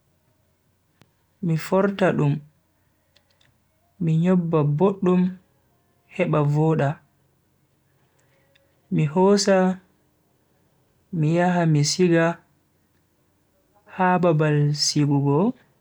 mi forta dum, mi nyobba boddum heba voda, mi hosa mi yaha mi siga ha babal sigugo